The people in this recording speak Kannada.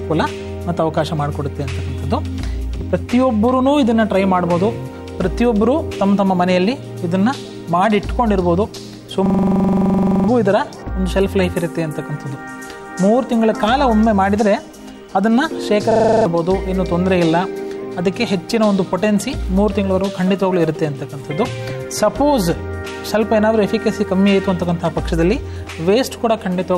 ಅನುಕೂಲ ಮತ್ತು ಅವಕಾಶ ಮಾಡಿಕೊಡುತ್ತೆ ಅಂತಕ್ಕಂಥದ್ದು ಪ್ರತಿಯೊಬ್ಬರೂ ಇದನ್ನು ಟ್ರೈ ಮಾಡ್ಬೋದು ಪ್ರತಿಯೊಬ್ಬರೂ ತಮ್ಮ ತಮ್ಮ ಮನೆಯಲ್ಲಿ ಇದನ್ನು ಮಾಡಿಟ್ಕೊಂಡಿರ್ಬೋದು ಸುಮಾರು ಇದರ ಒಂದು ಶೆಲ್ಫ್ ಲೈಫ್ ಇರುತ್ತೆ ಅಂತಕ್ಕಂಥದ್ದು ಮೂರು ತಿಂಗಳ ಕಾಲ ಒಮ್ಮೆ ಮಾಡಿದರೆ ಅದನ್ನು ಶೇಖರಿಸಿಟ್ಕೊಳ್ಬೋದು ಇನ್ನೂ ತೊಂದರೆ ಇಲ್ಲ ಅದಕ್ಕೆ ಹೆಚ್ಚಿನ ಒಂದು ಪೊಟೆನ್ಸಿ ಮೂರು ತಿಂಗಳವರೆಗೂ ಖಂಡಿತವಾಗ್ಲೂ ಇರುತ್ತೆ ಅಂತಕ್ಕಂಥದ್ದು ಸಪೋಸ್ ಸ್ವಲ್ಪ ಏನಾದರೂ ಎಫಿಕಸಿ ಕಮ್ಮಿ ಆಯಿತು ಅಂತಕ್ಕಂಥ ಪಕ್ಷದಲ್ಲಿ ವೇಸ್ಟ್ ಕೂಡ ಖಂಡಿತವಾಗ್ಲೂ